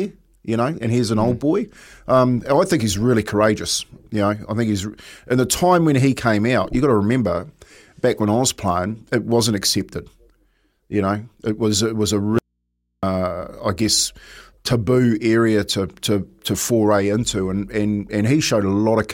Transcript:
You know, and he's an mm. old boy. Um, I think he's really courageous. You know, I think he's in the time when he came out. You got to remember, back when I was playing, it wasn't accepted. You know, it was it was a really, uh, I guess, taboo area to, to, to foray into. And, and, and he showed a lot of